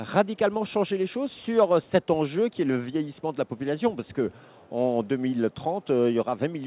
radicalement changer les choses sur cet enjeu qui est le vieillissement de la population Parce que en 2030, euh, il y aura 20 millions